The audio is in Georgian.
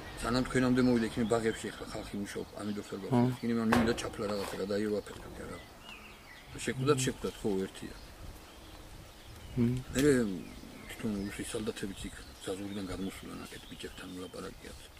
სანამ თქვენამდე მოვიდა ექიმი ბაღებში ახლა ხალხი მუშაობს ამიდოქსალ ბაღებში. ექიმი მან მინდა ჩაფლა რაღაცა გადაიერვა ფეთქი რა. შეკუდათ შეკუდათ ხო ერთია. მერე თვითონ რუსი солдатებიც იქ საზურიდან გამოსულან აქეთ ბიჭებთან ლაპარაკიათ.